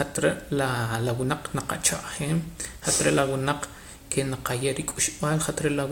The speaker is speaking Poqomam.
hat re' laa la wunaq na qacha'jeem hat re' la wunaq ke naye' rik'uxb'aal hat re' la